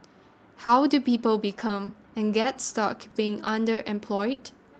how do people become and get stuck being underemployed